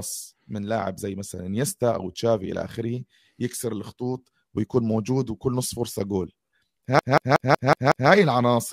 باص من لاعب زي مثلا انيستا او تشافي الى اخره يكسر الخطوط ويكون موجود وكل نص فرصه جول هاي العناصر